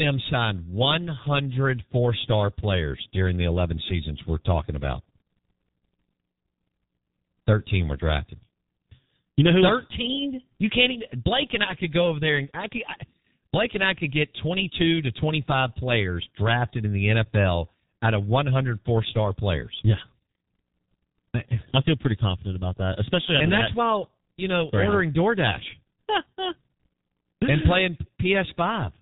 signed 100 four-star players during the 11 seasons we're talking about. 13 were drafted. You know who 13? you can't even Blake and I could go over there and I could I, Blake and I could get 22 to 25 players drafted in the NFL out of 100 four-star players. Yeah. Uh, I, feel pretty confident about that, especially And that's that. while, you know, ordering DoorDash. and playing PS5.